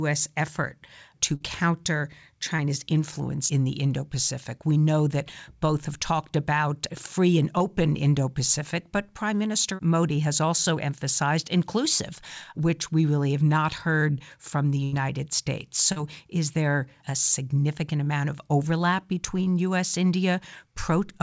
U.S. effort to counter China's influence in the Indo Pacific. We know that both have talked about free and open Indo Pacific, but Prime Minister Modi has also emphasized inclusive, which we really have not heard from the United States. So, is there a significant amount of overlap between U.S. India pro-